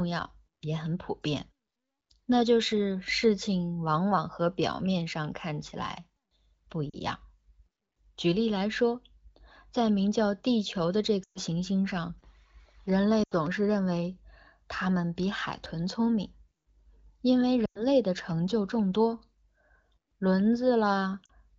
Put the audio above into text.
要，也很普遍，那就是事情往往和表面上看起来不一样。举例来说，在名叫地球的这颗行星上，人类总是认为他们比海豚聪明，因为人类的成就众多，轮子啦，